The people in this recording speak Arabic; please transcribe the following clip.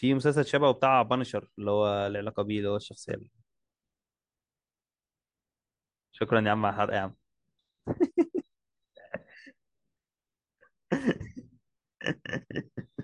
في مسلسل شبهه بتاع بانشر اللي هو العلاقه بيه اللي هو الشخصيه شكرا يا عم على الحرق يا عم